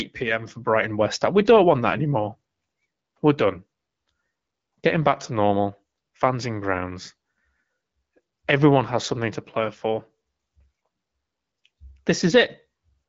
8 pm for Brighton West We don't want that anymore. We're done. Getting back to normal, fans in grounds. Everyone has something to play for. This is it.